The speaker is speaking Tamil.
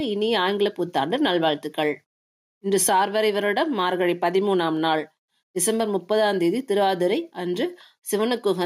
இனிய ஆங்கில புத்தாண்டு நல்வாழ்த்துக்கள் இன்று சார்வரை வருடம் மார்கழி பதிமூணாம் நாள் டிசம்பர் முப்பதாம் தேதி திருவாதிரை அன்று சிவனுக்கு